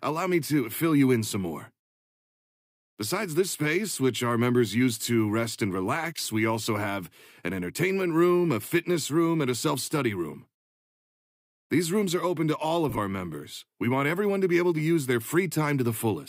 allow me to fill you in some more. Besides this space, which our members use to rest and relax, we also have an entertainment room, a fitness room, and a self-study room. These rooms are open to all of our members. We want everyone to be able to use their free time to the fullest.